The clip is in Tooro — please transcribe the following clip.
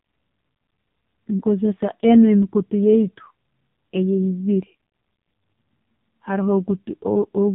nkozesa eno emikuutu yaitu eyaizire, haroho